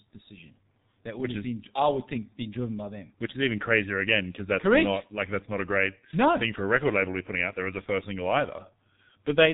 decision. That would which have is, been, I would think, been driven by them. Which is even crazier again because that's Correct. not like that's not a great no. thing for a record label to be putting out there as a first single either. But they